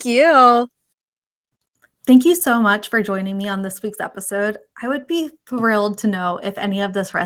you. Thank you so much for joining me on this week's episode. I would be thrilled to know if any of this